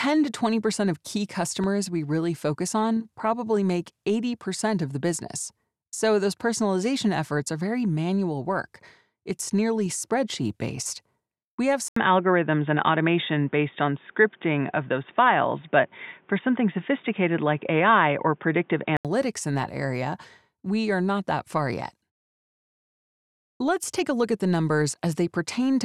10 to 20% of key customers we really focus on probably make 80% of the business. So those personalization efforts are very manual work. It's nearly spreadsheet based. We have some algorithms and automation based on scripting of those files, but for something sophisticated like AI or predictive analytics in that area, we are not that far yet. Let's take a look at the numbers as they pertain to